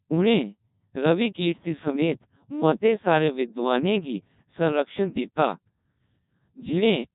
उ`नें रविकीर्ति समेत मते सारे विद्वानें गी संरक्षण दित्ता जि`नें